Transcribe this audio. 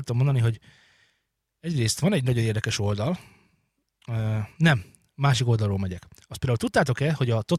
akartam mondani, hogy egyrészt van egy nagyon érdekes oldal, uh, nem, másik oldalról megyek. Azt például tudtátok-e, hogy a